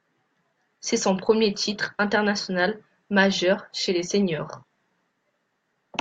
C'est son premier titre international majeur chez les séniors.